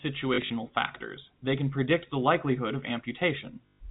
situational factors, they can predict the likelihood of amputation.